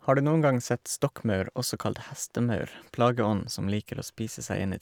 Har du noen gang sett stokkmaur, også kalt hestemaur, plageånden som liker å spise seg inn i